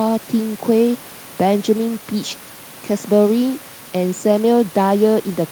Thin Kiay Benjamin Peach Keasberry and Samuel Dyer in the